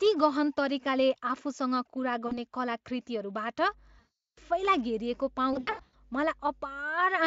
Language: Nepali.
गहन् तरिकाले आफूसँग कुरा गर्ने कलाकृतिहरूबाट आफैलाई घेरिएको पाउँदा मलाई अपार